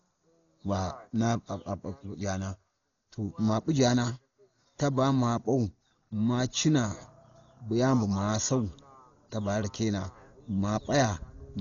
va na a-a p’i jaana, to ma p’u jaana taba ma p’au ma cina yani bu ma sau, taba rakena, ma p’aya